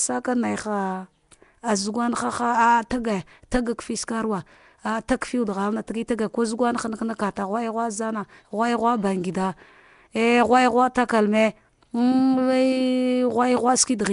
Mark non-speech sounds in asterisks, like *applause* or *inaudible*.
saka naiha zugunhama ah kage ka kafe skawa, ah kage kafe wude ghalna zugurhana kana kata gheegha za na gheeghe bandgida a ghjghwa takalmi an *unintelligible*